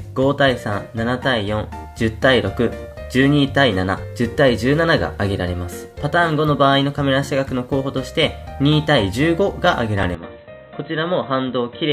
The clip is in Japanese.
5対37対410対6 12対7、10対17が挙げられます。パターン5の場合のカメラ大学の候補として2対15が挙げられます。こちらも反動をきれ